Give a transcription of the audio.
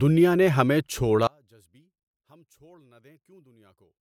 دنیا نے ہمیں چھوڑا جذبؔی ہم چھوڑ نہ دیں کیوں دنیا کو